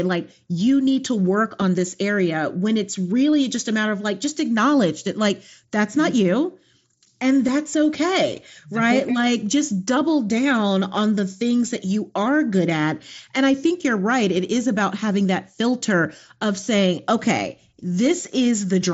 like you need to work on this area when it's really just a matter of like just acknowledge that like that's not you and that's okay, right? like just double down on the things that you are good at. And I think you're right. It is about having that filter of saying, okay, this is the